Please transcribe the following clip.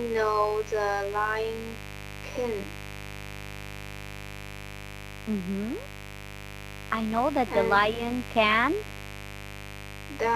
know the Lion King. Mm-hmm. I know that and the lion can. That